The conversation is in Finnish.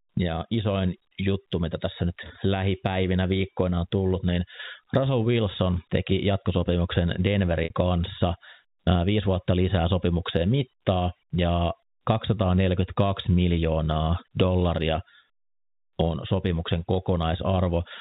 Ja isoin juttu, mitä tässä nyt lähipäivinä, viikkoina on tullut, niin Russell Wilson teki jatkosopimuksen Denverin kanssa viisi vuotta lisää sopimukseen mittaa ja 242 miljoonaa dollaria on sopimuksen kokonaisarvo.